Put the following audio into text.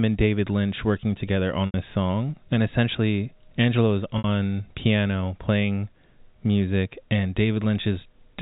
and David Lynch working together on this song. And essentially, Angelo is on piano playing music, and David Lynch is